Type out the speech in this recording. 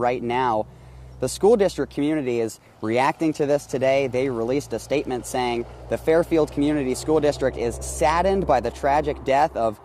right now. The school district community is reacting to this today. They released a statement saying the Fairfield Community School District is saddened by the tragic death of